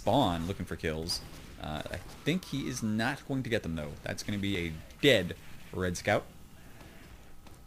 spawn looking for kills. Uh, I think he is not going to get them, though. That's going to be a dead red scout.